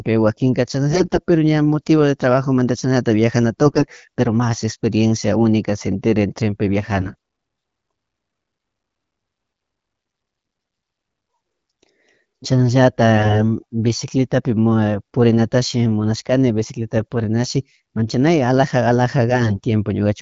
wakinka chashnallatik pero ña motivo de trabajomanta shinallatik viajantik tukan pero mas experencia unica sentirin treenpi viajan. Chanallatak bicicletapi mu purinatashi munashkani becicletapi purinashi manchanay alaja alaja kan tiempo ñuka